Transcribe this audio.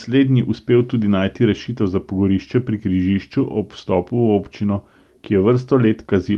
slednji uspel tudi najti rešitev za pogorišče pri križišču ob vstopu v občino, ki je vrsto let kazilo